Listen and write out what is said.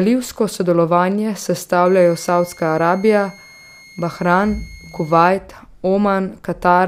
zalivsko sodelovanje sestavljajo Savdska Arabija, Bahrajn, Kuvajt, Oman, Katar